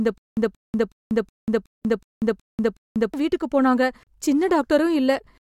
இந்த வீட்டுக்கு போனாங்க... சின்ன டாக்டரும் இல்ல.